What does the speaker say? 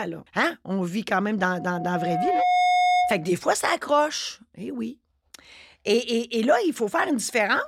Hein? On vit quand même dans, la vraie vie. Là. Fait que des fois, ça accroche. Eh oui. Et, là, il faut faire une différence